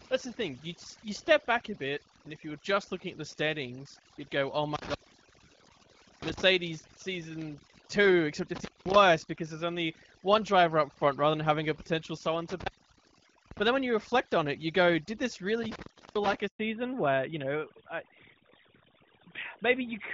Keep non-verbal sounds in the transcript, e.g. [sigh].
that's the thing. You you step back a bit and if you were just looking at the settings, you'd go, "Oh my Mercedes season two, except it's worse because there's only one driver up front rather than having a potential someone But then when you reflect on it, you go, did this really like a season where, you know, I... [sighs] maybe you